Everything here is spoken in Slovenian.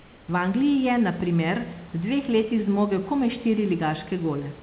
V Angliji je, na primer, v dveh letih zmogel komaj štiri ligaške gole.